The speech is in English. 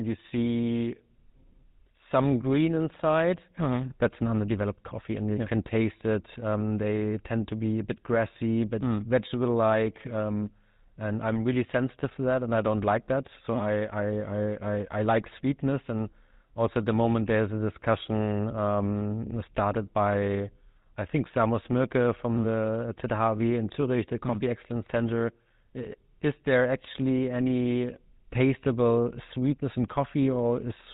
you see some green inside, mm-hmm. that's an underdeveloped coffee, and you yeah. can taste it. Um, they tend to be a bit grassy, but mm. vegetable-like. Um, and I'm really sensitive to that, and I don't like that. So mm. I, I, I, I, I like sweetness, and also at the moment there's a discussion um, started by I think Samo Smrke from the ZHAW in Zurich, the mm. Coffee Excellence Center, is there actually any tastable sweetness in coffee, or is